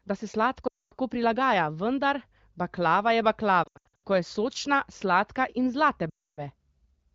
da se sladkost lahko prilagaja, vendar: "Baklava je baklava, ko je sočna, sladka in zlate barve.